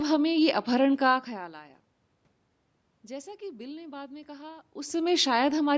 हमें ये अपहरण का ख्याल आया जैसा कि बिल ने बाद में कहा उस समय शायद हमारी